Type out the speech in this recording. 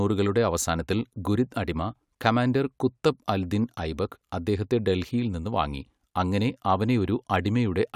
തൊണ്ണൂറുകളുടെ അവസാനത്തിൽ, ഗുരിദ് അടിമ കമാൻഡർ കുത്തബ് അൽ ദിൻ ഐബക്ക് അദ്ദേഹത്തെ ഡൽഹിയിൽ നിന്ന് വാങ്ങി, അങ്ങനെ അവനെ ഒരു അടിമയുടെ